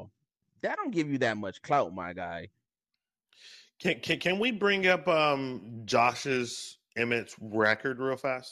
That don't give you that much clout, my guy. Can can, can we bring up um Josh's Emmett's record real fast?